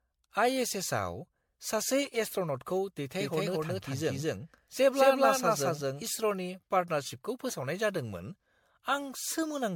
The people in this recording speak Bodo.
आइ.एस.एस.आव सासे एस्ट्र'न'टखौ दैथायहरनो थांखिजों जेब्ला नासाजों इसर'नि पार्टनारशिपखौ फोसावनाय जादोंमोन आं सोमोनांदोंमोन!